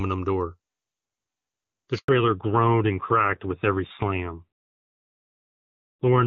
aluminum door. The trailer groaned and cracked with every slam. Lauren's